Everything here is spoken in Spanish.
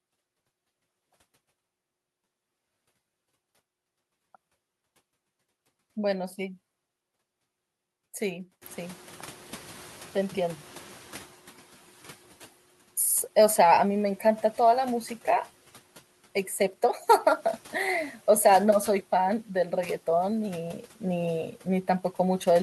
Bueno, sí, sí, sí, te entiendo. S- O sea, a mí me encanta toda la música, excepto, o sea, no soy fan del reggaetón ni, ni, ni tampoco mucho del